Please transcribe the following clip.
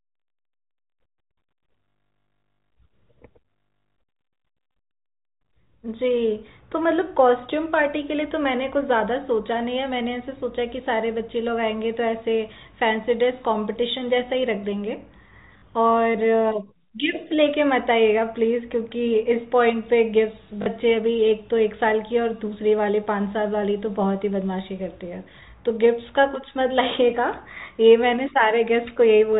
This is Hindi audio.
जी तो मतलब कॉस्ट्यूम पार्टी के लिए तो मैंने कुछ ज़्यादा सोचा नहीं है मैंने ऐसे सोचा कि सारे बच्चे लोग आएंगे तो ऐसे फैंसी ड्रेस कंपटीशन जैसा ही रख देंगे और गिफ्ट्स लेके मत आइएगा प्लीज क्योंकि इस पॉइंट पे गिफ्ट्स बच्चे अभी एक तो एक साल की है और दूसरी वाली पाँच साल वाली तो बहुत ही बदमाशी करती है तो गिफ्ट्स का कुछ मत लाइएगा ये मैंने सारे गेस्ट को यही